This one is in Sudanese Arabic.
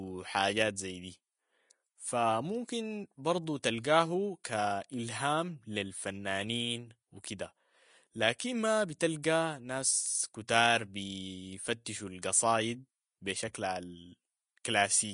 و حاجات زي دي، فا ممكن برضو تلقاهو كالهام للفنانين و كدا، لكن ما بتلقى ناس كتار بيفتشوا القصايد بي شكلها الكلاسيكي.